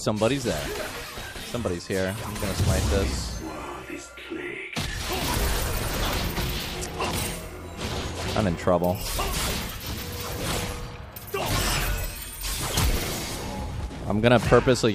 somebody's there. Somebody's here. I'm gonna smite this. I'm in trouble. I'm gonna purposely